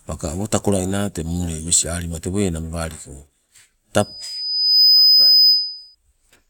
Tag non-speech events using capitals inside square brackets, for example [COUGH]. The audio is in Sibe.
maka awo takolai naa te muule wesi alima tewoi enang baliko. [UNINTELLIGIBLE]